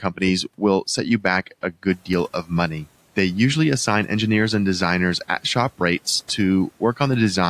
companies will set you back a good deal of money. They usually assign engineers and designers at shop rates to work on the design,